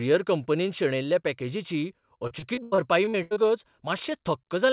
courier कंपनीन शेणयल्ल्या पॅकेजीची अचकीत भरपाई मेळटकच मातशें थक्क जालें